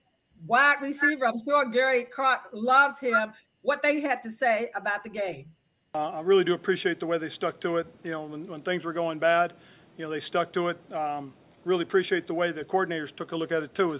wide receiver. I'm sure Gary Clark loves him what they had to say about the game. Uh, I really do appreciate the way they stuck to it. You know, when, when things were going bad, you know, they stuck to it. Um, really appreciate the way the coordinators took a look at it too,